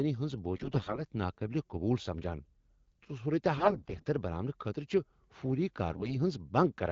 ہنٛز موجودٕ حالت ناقابلہِ قبول سمجھان تہٕ صورت حال بہتر بناونہٕ خٲطرٕ چھ فوری کاروٲیی ہنٛز منٛگ کران۔